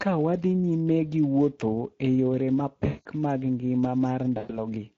wadhi nyime gi wuotho ​​e yore mapek mag ngima mar ndalogi,